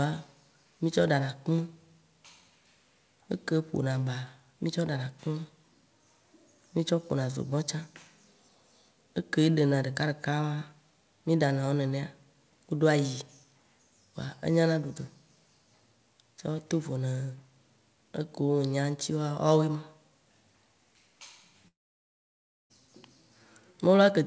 mì tsɔ ɖana akume, eke ƒona ba, mì tsɔ ɖana akume, mì tsɔ ƒona zogbɔ̃ tsã. Eke ɖena ɖeka ɖeka, mì ɖana wo nenea, kudo ayi kpoa enyana ɖuɖu. Tsɔ tovo na, ekewo menya eŋutia woawoe ma. Mɔlua ke